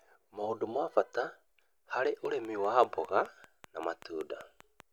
Maũndũ ma bata harĩ ũrĩmi wa mboga na matunda: